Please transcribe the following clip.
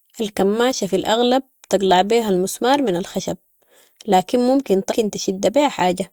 الكماشة في الاغلب تقلع بيها المسمار من الخشب، لكن ممكن ممكن تشد بيها حاجة.